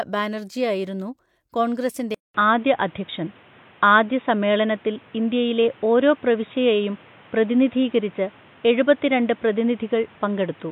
ബാനർജിയായിരുന്നു കോൺഗ്രസിന്‍റെ ആദ്യ അധ്യക്ഷൻ; ആദ്യ സമ്മേളനത്തില്‍ ഇന്ത്യയിലെ ഓരോ പ്രവിശ്യയെയും പ്രതിനിധീകരിച്ച് എഴുപത്തിരണ്ട് പ്രതിനിധികൾ പങ്കെടുത്തു.